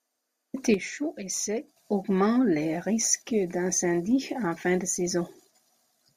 Les étés chauds et secs, augmentent les risques d'incendie en fin de saison.